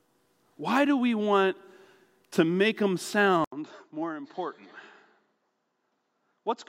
Why do we want to make them sound more important? What's